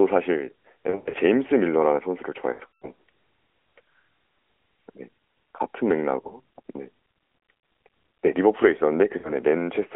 사실 옛날에 제임스 밀러라는 선수를 좋아했었고, 네. 같은 맥락으로, 네. 네, 리버풀에 있었는데, 그 전에 맨체스터